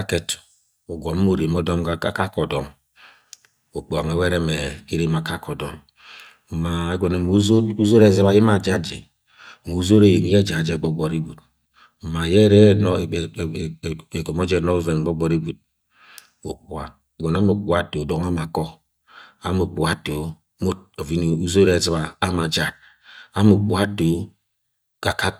kẹ ẹtu, ugọm mo, uneme ọdọn ga aka kẹ odom okpuga ẹwọrọ ẹrẹ mẹ, eremẹ akakẹ ọdọn ma ẹgọnọ ma uzod, uzod ezɨba ye emo ajat jẹ ma uzod eyeng yẹ ejat jẹ gbọgbọri gwad ma yẹ ẹrẹ ẹgọmọ jẹ ẹna ọvẹn gbọgbọri gwud wa okpuga, egọnọ yẹ ama okpuga ato, dọng ama akọama okpuga ato, mot- ọvini uzod ezɨba ama ajae ama okpuga ga aka